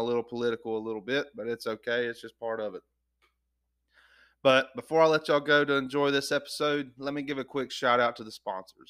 a little political a little bit, but it's okay. It's just part of it. But before I let y'all go to enjoy this episode, let me give a quick shout out to the sponsors.